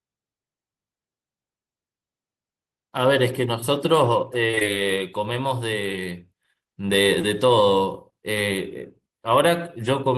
A ver, es que nosotros eh, comemos de, de, de todo. Eh, ahora yo